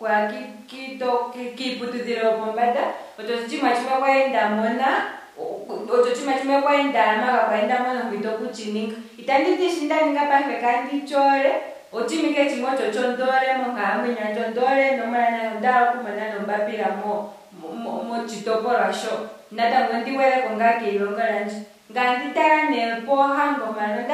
okuha ki- ki- kito kiiputu dhilo yopombanda otsho otshiima tshimwe kwali nda mona, otsho tshiima tshimwe kwali ndaala maala ka kwali nda mona ompito okutshi ninga, itandi shi ndaninga payife kandi tshoole, otshiima ike ndoole monkalamwenyo handje, ondoole eenomolanayi, ondaala ne okumona ombaapila mo- mo tshitopolwa sho, natango ndi gwedheko ngaa keyilongo lyandje, ngaye andi tala ne pohango mpano, ondaala